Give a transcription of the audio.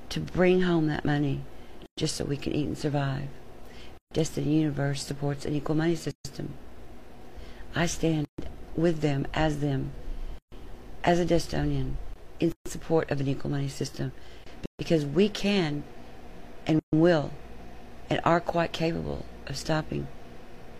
to bring home that money just so we can eat and survive. Desteni Universe supports an equal money system. I stand with them as them, as a Destonian, in support of an equal money system because we can and will and are quite capable of stopping